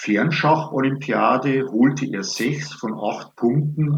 Fernschach-Olympiade holte er sechs von acht Punkten